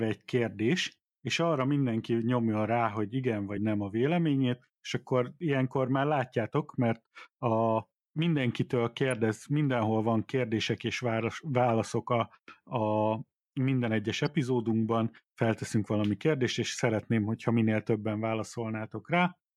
egy kérdés, és arra mindenki nyomja rá, hogy igen vagy nem a véleményét, és akkor ilyenkor már látjátok, mert a mindenkitől kérdez, mindenhol van kérdések és válaszok a, a minden egyes epizódunkban, felteszünk valami kérdést, és szeretném, hogyha minél többen válaszolnátok rá,